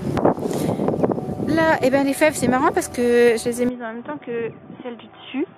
et eh ben, les fèves, c'est marrant parce que je les ai mises en même temps que celles du dessus.